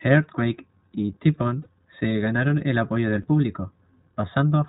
Earthquake y Typhoon se ganaron el apoyo del público, pasando a